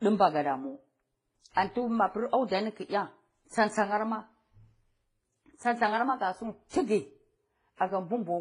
dunba gadamu, abir babur audani ku iya tsantsang, tsantsang kasi tigi mbubu